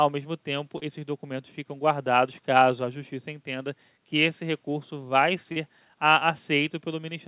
mesmo tempo, esses documentos ficam guardados caso a justiça entenda que esse recurso vai ser aceito pelo Ministério